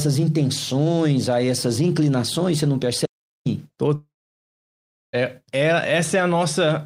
essas intenções, a essas inclinações, você não percebe assim? É. é, é essa é a nossa